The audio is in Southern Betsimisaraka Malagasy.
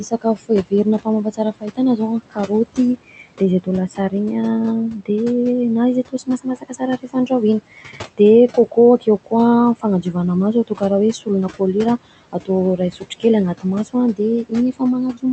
sakafo heverina fa mampatsara fahitana zao an, Karôty le izy atao lasary iny an, de na izy atao sy masamasaka sara rehefa andraoina, de kôkô akeo koa fanadiovana maso atao karaha hoe solona kolira, atao iray sotrokely anaty maso de iny efa manadio masonao.